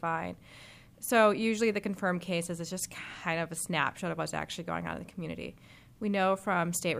fine. So usually the confirmed cases is just kind of a snapshot of what's actually going on in the community. We know from state